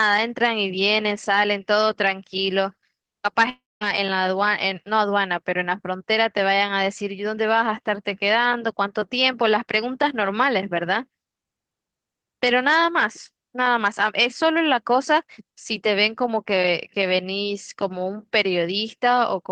nada, entran y vienen, salen, todo tranquilo. Capaz la, en la aduana, no aduana, pero en la frontera te vayan a decir ¿y dónde vas a estarte quedando? ¿Cuánto tiempo? Las preguntas normales, ¿verdad? Pero nada más, nada más. Ah, Es solo la cosa si te ven como que, que venís como un periodista o